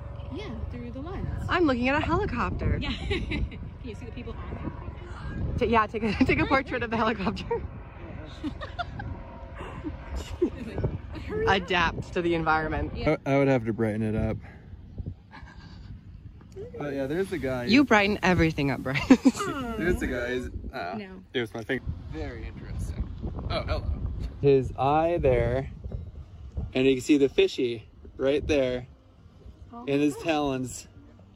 Yeah, through the lens. I'm looking at a helicopter. Yeah. Can you see the people on helicopter? yeah, take a, take a portrait of the helicopter. Adapt to the environment. Yeah. I, I would have to brighten it up. But yeah, there's the guy. You brighten everything up, Bryce. there's the guy. Uh, no. There's my finger. Very interesting. Oh, hello. His eye there, and you can see the fishy right there oh. in his hmm. talons.